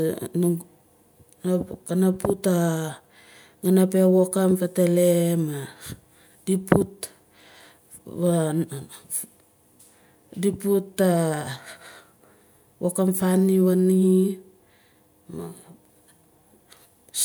kana put oh wokang fetele maah diput diput ah wokim funny wana ni